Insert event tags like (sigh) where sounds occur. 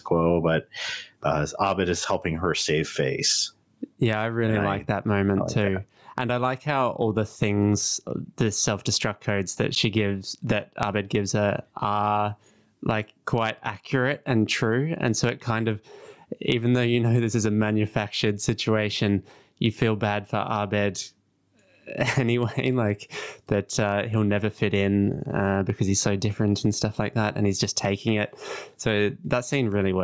quo, but uh, Abed is helping her save face. Yeah, I really like that moment like too. That. And I like how all the things, the self destruct codes that she gives, that Abed gives her, are like quite accurate and true. And so it kind of, even though you know this is a manufactured situation, you feel bad for Abed (laughs) anyway, like that uh, he'll never fit in uh, because he's so different and stuff like that. And he's just taking it. So that scene really